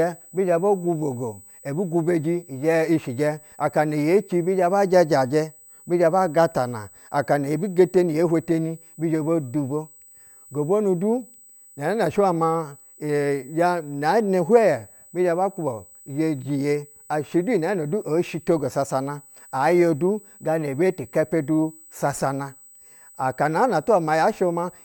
bi zhɛ bo gubigo, ebu gubeji i zhɛ yɛ ishijɛ aka na ye a yizhɛ ba jajajɛ bizhɛ ba gatana ebu geteni ye hweteni bi zhɛ bo duba. Gobwonu du inɛg nɛ shɛ wɛ ma n ɛhan, ya nɛ hwɛ bi zhɛ ba kwuba ye ɛshɛ iyi nɛɛnɛ du eshitogo sasana aya du gana be ti kɛpɛ du sasana akana na shɛ wɛ ma